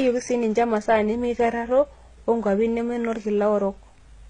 Eitayioki si ninje masaa nemeikararrao oonkwapi neme nolkila orok.